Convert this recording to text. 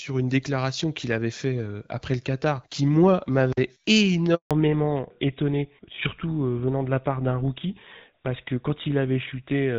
sur une déclaration qu'il avait fait euh, après le Qatar, qui moi m'avait énormément étonné, surtout euh, venant de la part d'un rookie, parce que quand il avait chuté,